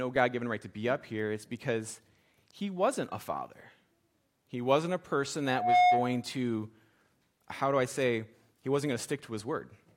no God given right to be up here. It's because he wasn't a father. He wasn't a person that was going to, how do I say, he wasn't going to stick to his word.